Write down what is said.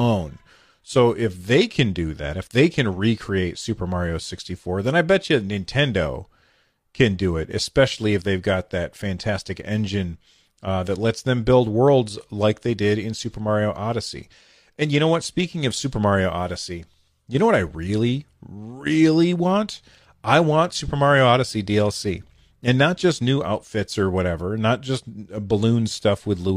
own so if they can do that, if they can recreate Super Mario 64, then I bet you Nintendo can do it, especially if they've got that fantastic engine uh, that lets them build worlds like they did in Super Mario Odyssey. And you know what? Speaking of Super Mario Odyssey, you know what I really, really want? I want Super Mario Odyssey DLC. And not just new outfits or whatever, not just uh, balloon stuff with